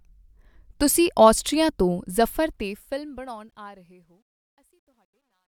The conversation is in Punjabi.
ਤੁਸੀਂ ਆਸਟ੍ਰੀਆ ਤੋਂ ਜਫਰ ਤੇ ਫ਼ਿਲਮ ਬਣਾਉਣ ਆ ਰਹੇ ਹੋ, ਅਸੀਂ ਤੁਹਾਡੇ ਨਾਲ